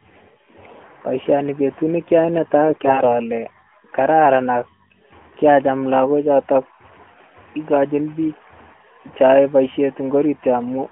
Boisioni betut nekioyoe netai kokiaro kararan ak kiacham logochoton ikochin biik cheyoe boisiet eng' orit yon amun